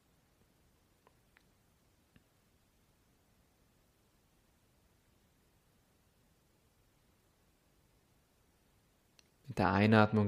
Mit der Einatmung